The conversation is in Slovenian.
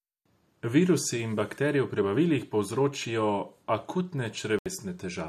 Virusi in bakterije v prebavilih povzročijo akutne črevesne težave.